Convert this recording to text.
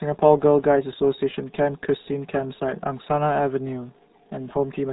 Singapore Girl Guides Association Camp Christine Campsite Angsana Avenue and Home Team